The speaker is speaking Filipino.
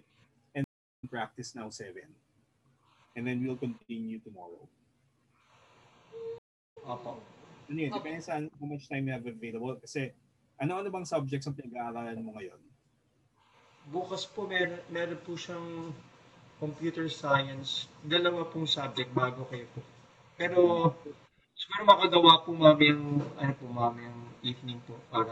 it. And yung practice now 7. And then we'll continue tomorrow. Opo. Ano yun? Okay. Depende sa how much time you have available. Kasi, ano-ano bang subjects ang pinag-aaralan mo ngayon? bukas po meron, meron po siyang computer science, dalawa pong subject bago kayo po. Pero siguro makagawa po mami yung, ano po mami yung evening po